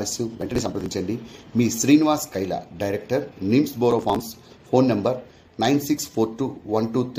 ఆలస్యం వెంటనే సంప్రదించండి మీ శ్రీనివాస్ కైలా director NIMS borrow farms phone number nine six four two one two